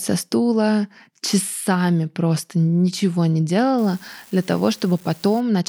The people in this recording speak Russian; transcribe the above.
со стула, часами просто ничего не делала для того, чтобы потом начать